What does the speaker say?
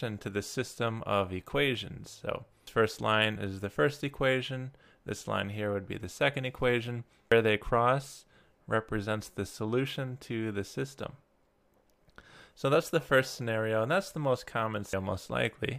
to the system of equations. So first line is the first equation. This line here would be the second equation. Where they cross represents the solution to the system. So that's the first scenario, and that's the most common scenario, most likely.